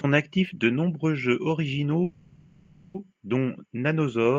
son actif de nombreux jeux originaux dont Nanosaur